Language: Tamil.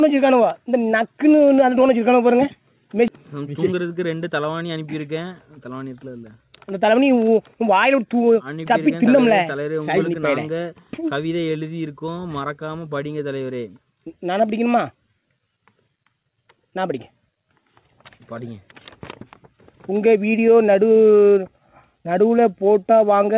இந்த நக்குன்னு அந்த டோன் பாருங்க தூங்குறதுக்கு ரெண்டு தலவாணி அனுப்பியிருக்கேன் தலவாணி இடத்துல அந்த தலைவனி வாயில தூ தின்னம்ல தலைவரே உங்களுக்கு நாங்க கவிதை எழுதி இருக்கோம் மறக்காம படிங்க தலைவரே நான் படிக்கணுமா நான் படிக்க படிங்க உங்கள் வீடியோ நடு நடுவில் போட்டால் வாங்க